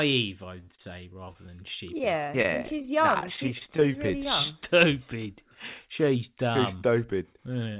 naive, I'd say, rather than sheep. Yeah, yeah. And she's young. Nah, she's, she's, stupid. Really Stupid. She's dumb. She's stupid. Yeah.